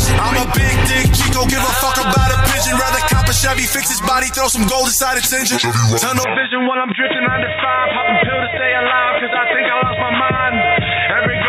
I'm a big dick Chico, give a fuck about a pigeon. Rather cop a Chevy, fix his body, throw some gold inside its engine. Tunnel vision while I'm drifting five, Popping pill to stay alive, cause I think I lost